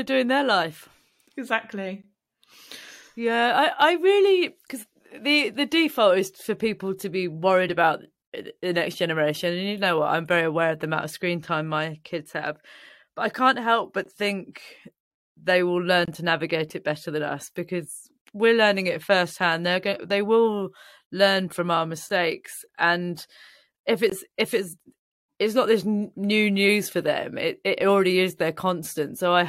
are doing their life. Exactly. Yeah, I, I really because the the default is for people to be worried about the next generation, and you know what? I'm very aware of the amount of screen time my kids have, but I can't help but think they will learn to navigate it better than us because we're learning it firsthand. They're go- they will learn from our mistakes, and if it's if it's it's not this n- new news for them. It it already is their constant. So I